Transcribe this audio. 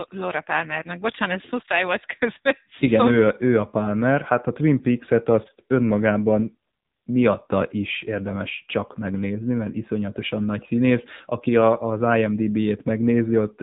Laura meg Bocsánat, ez muszáj volt közben. Szó. Igen, ő, ő a Palmer. Hát a Twin Peaks-et azt önmagában miatta is érdemes csak megnézni, mert iszonyatosan nagy színész. Aki a, az imdb ét megnézi, ott